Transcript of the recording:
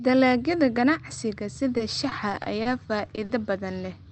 Dalagyada ganacsiga sida shaaha ayaa faa'iido badan leh.